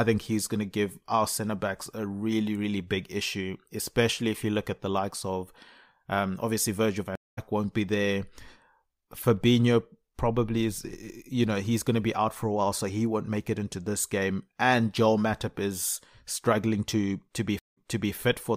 think he's going to give our centre backs a really, really big issue, especially if you look at the likes of um, obviously Virgil van won't be there. Fabinho probably is, you know, he's going to be out for a while, so he won't make it into this game. And Joel Matip is struggling to to be fit for